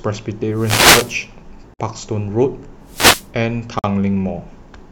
Presbyterian Church Parkstone Road and Tanglin Mall